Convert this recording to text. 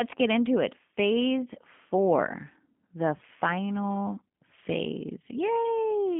get into it. Phase four, the final phase. Yay!